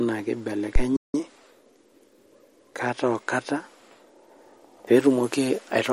enaa piibelekenyi kata oo kata peetumoki